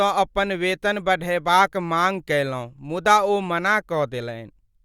अपन वेतन बढ़यबाक माँग कयलहुँ मुदा ओ मना कऽ देलनि।